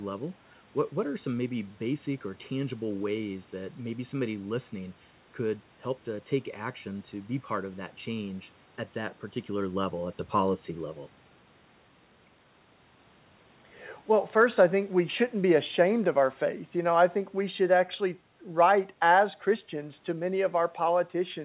level. What what are some maybe basic or tangible ways that maybe somebody listening could help to take action to be part of that change at that particular level, at the policy level? Well, first, I think we shouldn't be ashamed of our faith. You know, I think we should actually right as Christians to many of our politicians,